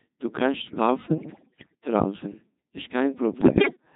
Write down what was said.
Du kannst laufen draußen, ist kein Problem.